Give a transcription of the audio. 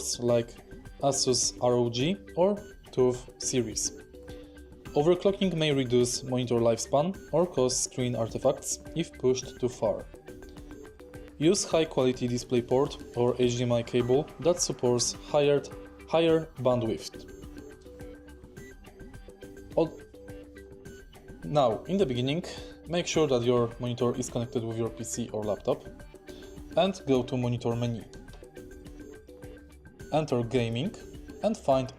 like Asus ROG or TUF series. Overclocking may reduce monitor lifespan or cause screen artifacts if pushed too far. Use high-quality DisplayPort or HDMI cable that supports higher, higher bandwidth. Now, in the beginning, make sure that your monitor is connected with your PC or laptop and go to monitor menu. Enter gaming and find